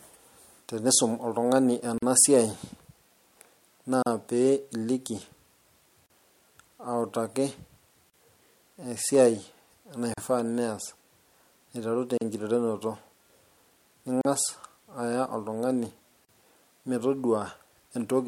tenisum oltung'ani ena siai naa pee iliki autaki esiai naifaa neyas aiteru tenkiterunoto ing'as aya oltung'ani metodua entoki